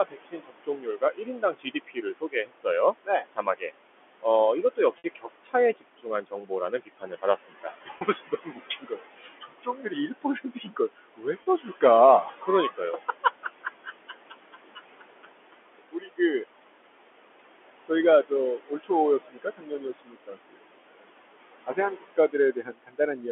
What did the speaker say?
백신 접종률과 1인당 GDP를 소개했어요. 네. 자막에. 어, 이것도 역시 격차에 집중한 정보라는 비판을 받았습니다. 보면서 너무 웃긴 거예요. 접종률이 1%인 걸 왜 써줄까? 그러니까요. 우리 그 저희가 저올 초였습니까? 작년이었습니까? 그 어, 아세안 국가들에 대한 간단한